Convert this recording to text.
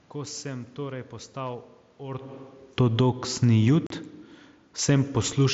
Ko sem torej postal ortodoksni Jud, sem poslušal